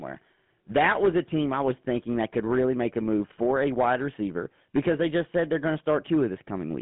That was a team I was thinking that could really make a move for a wide receiver because they just said they're going to start two of this coming